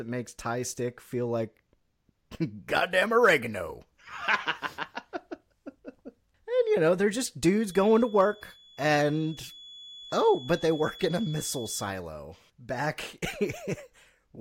it makes Thai stick feel like goddamn oregano. you know, they're just dudes going to work and oh, but they work in a missile silo. Back